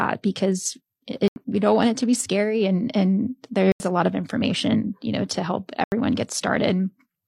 that because it we don't want it to be scary and and there is a lot of information you know to help everyone get started